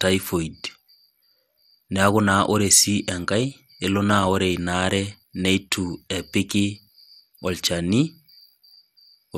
typhoid, neaku naa ore sii enkae kelo naa ore ina aare neitu epiki olchani